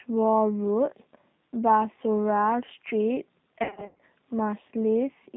Edgeware Road Bussorah Street and Majlis